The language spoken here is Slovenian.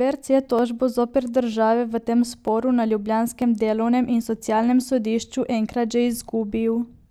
Reberc je tožbo zoper državo v tem sporu na ljubljanskem delovnem in socialnem sodišču enkrat že izgubil.